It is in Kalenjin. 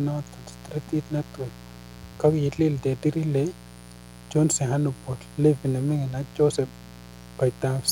grupinoton stritit netui kokiliil Teddy Riley, Chauncey Hannibal, Levi nemingin ak Josep Goitabstritit.